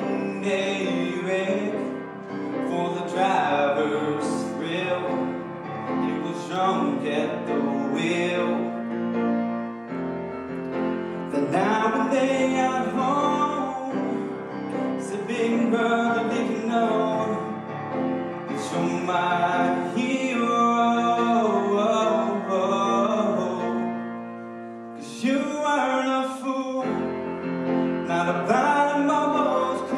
my hero Cause you weren't a fool Not a blind my was